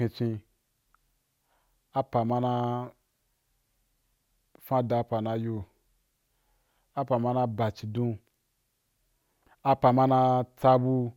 fintswen i, apa’ na fau da’a pa’ yi, apa’ mana baa’ cidon apa’ mana